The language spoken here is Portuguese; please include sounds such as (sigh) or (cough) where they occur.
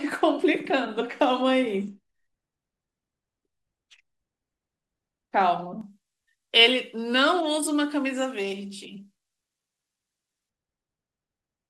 (laughs) complicando. Calma aí. Calma. Ele não usa uma camisa verde.